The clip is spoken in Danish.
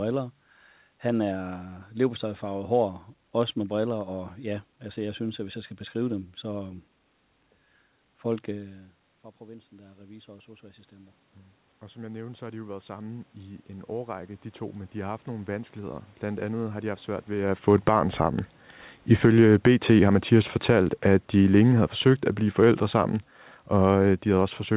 briller. Han er leverpostejfarvet hår, også med briller, og ja, altså jeg synes, at hvis jeg skal beskrive dem, så folk øh, fra provinsen, der er revisorer og socialassistenter. Mm. Og som jeg nævnte, så har de jo været sammen i en årrække, de to, men de har haft nogle vanskeligheder. Blandt andet har de haft svært ved at få et barn sammen. Ifølge BT har Mathias fortalt, at de længe havde forsøgt at blive forældre sammen, og øh, de havde også forsøgt